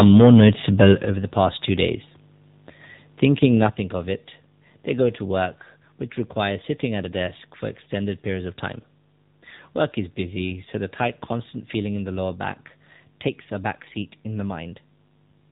more noticeable over the past two days. Thinking nothing of it, they go to work, which requires sitting at a desk for extended periods of time. Work is busy, so the tight, constant feeling in the lower back takes a back seat in the mind.